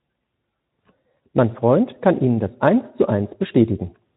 Mein Freund kann Ihnen das eins zu eins bestätigen.